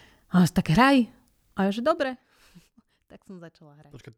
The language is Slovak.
A že tak hraj. A ja, že dobre. tak som začala hrať. Počkaj,